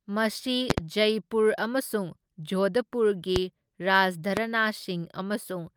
ꯃꯁꯤ ꯖꯩꯄꯨꯔ ꯑꯃꯁꯨꯡ ꯖꯣꯙꯄꯨꯔꯒꯤ ꯔꯥꯖꯘꯔꯥꯅꯥꯁꯤꯡ ꯑꯃꯁꯨꯡ